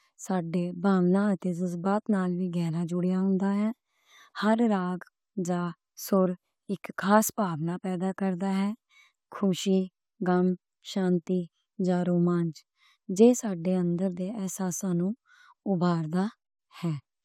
گھٹ دا ہے۔ ہر راگ جا سُر اک خاص بھاؤنا پیدا کردا ہے۔ ہر راگ جا سنن نال تناؤ گھٹ دا ہے ساڈے من نوں محسوس ہوندا